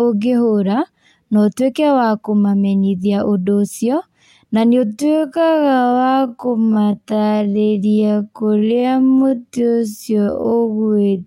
ũngĩhũra, na ũtuĩke wa kũmamenyithia ũndũ ũcio, na nĩũtuĩkaga wa kũmatarĩria kũrĩa mũtĩ ũcio ũgwĩte,